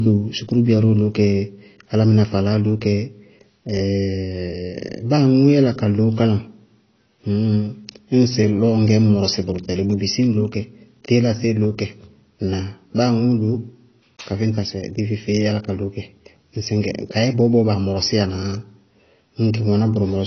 kɛ woo, sukúrubiya róó loó kɛ, álámɩná faalaá loó kɛ, báa aŋʋʋ yála ka loó galaŋ ñŋsɩ lɔ ŋñ gɛ ñ mɔrɔsɩ bʋrʋ tɛlɩ bʋ bisí ñ loó kɛ, tíílasɛɛ loó kɛ, ŋná báa aŋʋʋ loó. Káfíñtasɛɛ loó kɛ báa aŋʋʋ loó, káfíñtasɛ dí feé-feée yála ka loó kɛ bíɩ sɩ ñ gɛ, ka yɛ bɔbɔ baa mɔrɔsíya naá yá. Bíɩ ŋ wɛná bʋrʋ